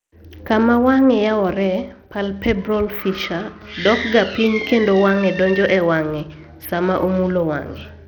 Kama wang'e yaworee (palpebral fissure) dokga piny kendo wang'e donjo e wang'e sama omulo wang'e.